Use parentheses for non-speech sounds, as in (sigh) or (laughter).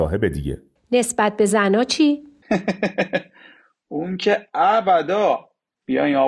دیگه نسبت به زنا چی؟ (laughs) اون که ابدا بیا این آب